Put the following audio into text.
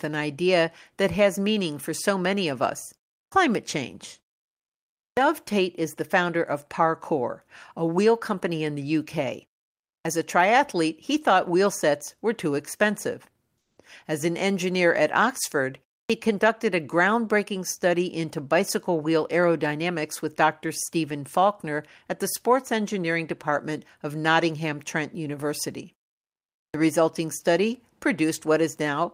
an idea that has meaning for so many of us climate change. Dov Tate is the founder of Parcours, a wheel company in the UK. As a triathlete, he thought wheel sets were too expensive. As an engineer at Oxford, he conducted a groundbreaking study into bicycle wheel aerodynamics with Dr. Stephen Faulkner at the Sports Engineering Department of Nottingham Trent University. The resulting study produced what is now